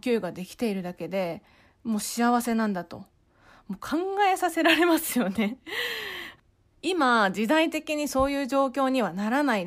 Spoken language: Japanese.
吸ができているだけで、もう幸せなんだと。もう考えさせられますよね今、時代的にそういう状況にはならない